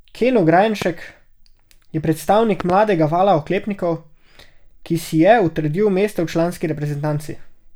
Ken Ograjenšek je predstavnik mladega vala oklepnikov, ki si je utrdil mesto v članski reprezentanci.